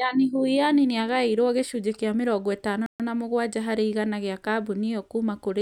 Yan Huiyan nĩ aagaĩirũo gĩcunjĩ kĩa 57 harĩ igana kĩa kambuni ĩyo kuuma kũrĩ